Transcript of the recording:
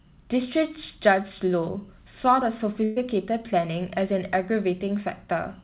district Judge Low saw the sophisticated planning as an aggravating factor